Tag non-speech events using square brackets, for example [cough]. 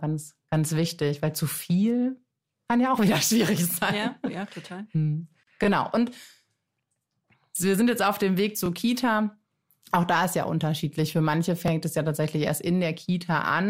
ganz, ganz wichtig, weil zu viel kann ja auch wieder [laughs] schwierig sein. Ja, ja, total. Hm. Genau. Und wir sind jetzt auf dem Weg zur Kita. Auch da ist ja unterschiedlich. Für manche fängt es ja tatsächlich erst in der Kita an,